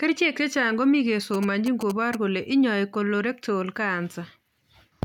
Kerichek chechang komii kesomachin kobar kole inyai colorectal cancer